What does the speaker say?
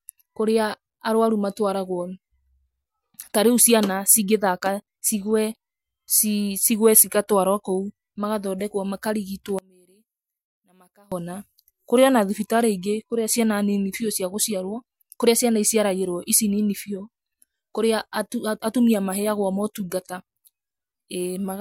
kũrĩa arũaru matwaragwo, ta rĩu ciana cingĩthaka cigwe, cigwe cigatwarwo kũu magathondekwo makarigitwo mĩĩrĩ na makahona. Kũrĩ ona thibitarĩ ingĩ kũrĩa ciana nini bĩu cia gũciarwo, kũrĩa ciana iciaragĩrwo ici nini biũ, kũrĩa atumia maheagwo motungata, ĩĩ